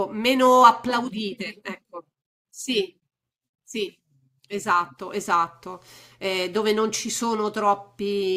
meno applaudite. Ecco. Sì, sì, esatto, esatto. Eh, dove non ci sono troppi